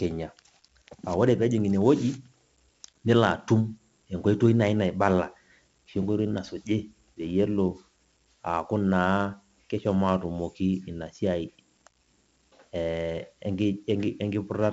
Kenya. Ah ore pejing' inewueji, nelio atum enkoitoi nai naibala, ashu enkoitoi nasuji peyie elo aaku naa keshomo atumoki inasiai enkiputata